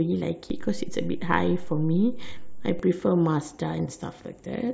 really like cos it's a bit high for me I prefer Mazda and stuff like that